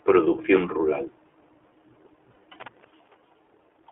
producción rural.